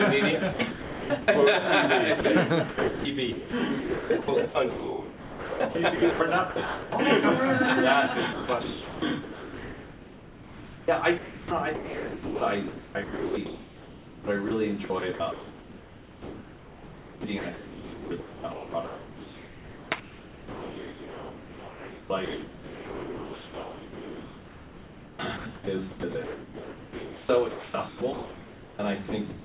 the media? Quote TB. TB. Quote unquote. TV or not TV? that is the question. Yeah, I you know, I think the thing that I, I really what I really enjoy about with Gideon, I think you delivered the final product this uh, couple of days ago, and I think what I enjoy most about it is is that it, uh, it's so accessible, and I think